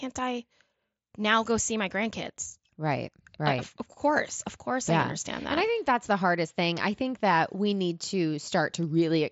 can't I now go see my grandkids? Right. Uh, right. Of, of course. Of course yeah. I understand that. And I think that's the hardest thing. I think that we need to start to really